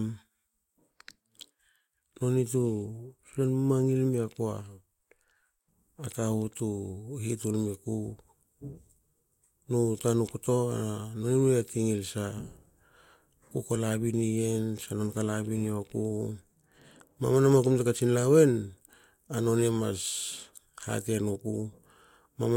noni tu solon mangil miku a kawu tu hitul miku. nu tanu kto aku ko labin iyen tsa non ka labin iyoku. mamana makum te katsin la wen a noni ms hatin nuku mamanu